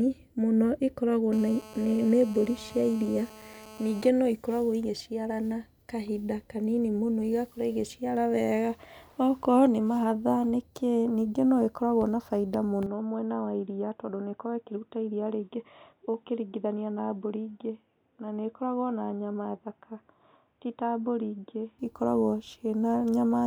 Mũno ikoragwo nĩ mbũri cia iria. Ningĩ no ikoragwo igĩciarana kahinda kanini mũno. Igakorwo igĩciara wega, okorwo ni mahatha, nĩ kĩ. Ningĩ no ĩkoragwo na baida mũno mwena wa iria tondũ nĩĩkoragwo ĩkĩruta iria rĩingĩ ũkĩringithania na mbũri ingĩ. Na nĩĩkoragwo ona nyama thaka ti ta mbũri ingĩ ikoragwo ciĩ na nyama